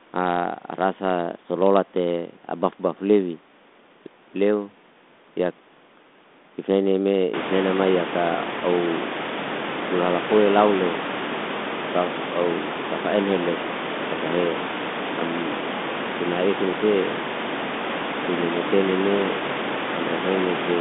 a- arasa sololate abaf baf lewi lew ya ifnaini ifnainama yaka ou dulalafole lau lew sa au safaenhe lew yakahe am unaa ese nese hulme metene me amra ifnaini se